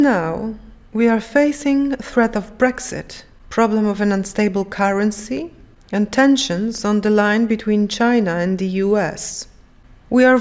now, we are facing threat of Brexit, problem of an unstable currency, and tensions on the line between China and the US. We are